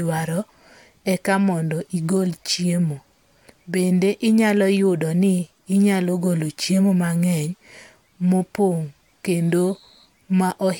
dwaro eka mondo igol chiemo. Bende inyalo yudo ni inyalo golo chiemo mang'eny mopong' kendo ma